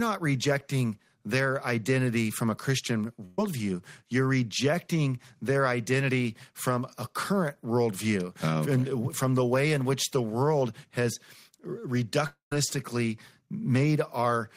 not rejecting their identity from a Christian worldview. You're rejecting their identity from a current worldview, oh, uh, from the way in which the world has reductionistically made our